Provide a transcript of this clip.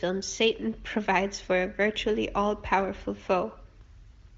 films, Satan provides for a virtually all-powerful foe.